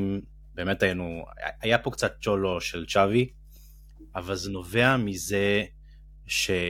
באמת היינו, היה פה קצת צ'ולו של צ'אבי, אבל זה נובע מזה